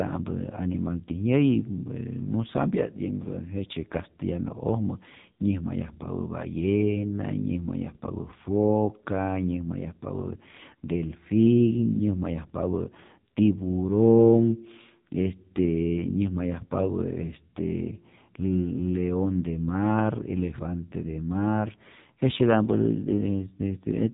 eyata'mpä animalti nyäyi, yänhpä musapyat yanhpä jejtzye castellano'ojmä nyäjmayajpapä ballena, nyäjmayajpapä foca, nyäjmayajpapä delfin, nyäjmayajpapä tiburon, este nyäjmayajpapä este le le leon de mar, elefante de mar, jejtzyeta'mpäti